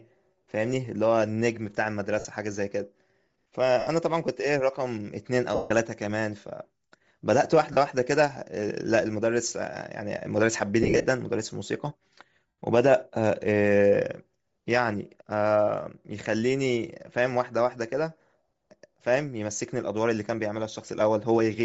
فاهمني اللي هو النجم بتاع المدرسه حاجه زي كده فانا طبعا كنت ايه رقم اتنين او تلاته كمان فبدات واحده واحده كده آه، لا المدرس آه، يعني المدرس حبني جدا مدرس الموسيقى وبدا آه آه، يعني آه يخليني فاهم واحده واحده كده فاهم يمسكني الادوار اللي كان بيعملها الشخص الاول هو يغيب